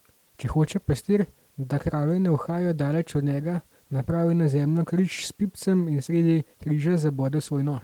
Če hoče pastir, da krave ne uhajajo daleč od njega, napravi na zemljo križ s pipcem in sredi križa zabode svoj